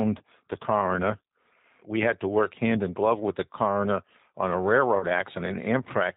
the coroner. We had to work hand in glove with the coroner on a railroad accident, an Amtrak